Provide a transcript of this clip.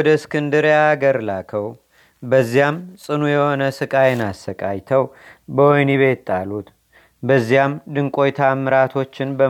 ወደ እስክንድሪያ አገር ላከው። በዚያም ጽኑ የሆነ ስቃይን አሰቃይተው በወህኒ ቤት ጣሉት። በዚያም ድንቆይ ታምራቶችን